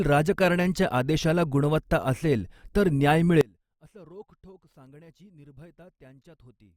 राजकारण्यांच्या आदेशाला गुणवत्ता असेल तर न्याय मिळेल असं रोखठोक सांगण्याची निर्भयता त्यांच्यात होती.